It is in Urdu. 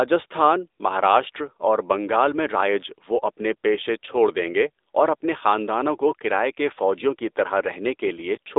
راجستھان، مہاراشٹر اور بنگال میں رائج، وہ اپنے پیشے چھوڑ دیں گے اور اپنے خاندانوں کو کرائے کے فوجیوں کی طرح رہنے کے لیے چھوڑ